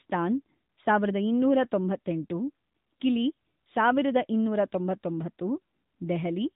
Siwistan (೧೨೯೮), Kili (೧೨೯೯), Delhi